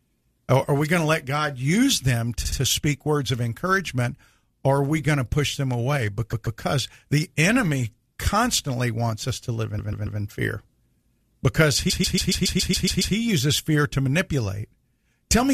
Are we going to let God use them to speak words of encouragement? Or are we going to push them away? Because the enemy constantly wants us to live in fear because he uses fear to manipulate. Tell me